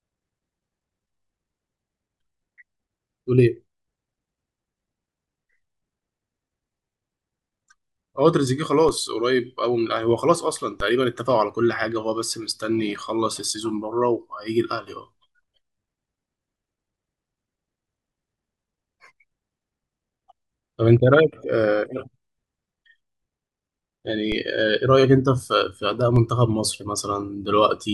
تقول ايه اه تريزيجيه خلاص قريب قوي من الاهلي هو خلاص اصلا تقريبا اتفقوا على كل حاجه هو بس مستني يخلص السيزون بره وهيجي الاهلي اه طب انت رايك آه، يعني آه، ايه رأيك انت في في اداء منتخب مصر مثلا دلوقتي